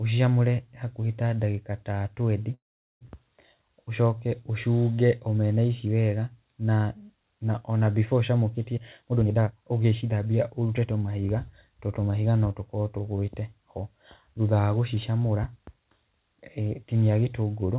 ũcicamũre hakuhĩ ta ndagĩka ta twendi , ũcoke ũcũnge Omena ici wega , na ona before ũcamũkĩtie mũndũ nĩ endage ũgĩcithambia ũrute tũmahiga, tondũ tũmahiga no tũkorwo tũgwĩte ho, thutha wa gũcicamũra, tinia gĩtũngũrũ